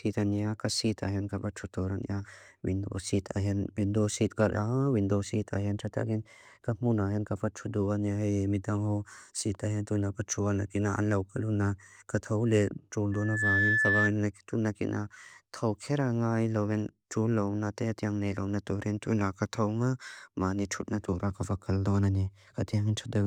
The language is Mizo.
sita nia, kasita ajan kapa chutoran aja. Window seat ajan, window seat kata ajan, window seat ajan. Chata kin, ka muna ajan kafa chutoran aja. Hei, midang ho, seat ajan tuna kachua. Akin na, an lokal nga, kata ule, chul duna fa. Agin, kapa ajan nakitu. Akin na, tau kera nga, iloven, chul launa. Te atiang nilaw na turin. Tuna kata wonga, mani chut na tura. Kafa kal doan ani. Atiangin chutawin